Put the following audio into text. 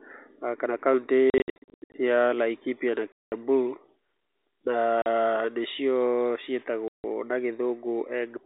kana kauntĩ cia Laikipia na Kĩambu, na nĩcio ciĩtegwo na gĩthũngũ